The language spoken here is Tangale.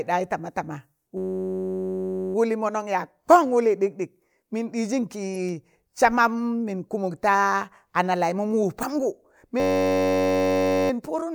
paịɗayị tama tama, wụlị mọnọn yaag kon, wụlị ɗịkɗịk, mịn ɗịjin kịị, samam mịn kụmụk taa ana laịmụn wụpamgụ, mịn pụụdụn